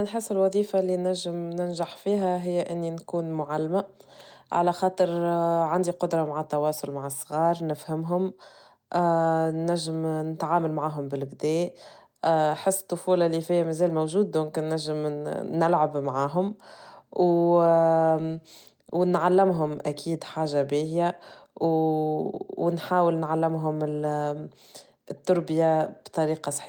نحس الوظيفة اللي نجم ننجح فيها هي إني نكون معلمة على خاطر عندي قدرة مع التواصل مع الصغار نفهمهم نجم نتعامل معهم بالجديه بحس الطفولة اللي فيها مازال موجود دونك نجم نلعب معاهم ونعلمهم أكيد حاجة باهيا ونحاول نعلمهم التربية بطريقة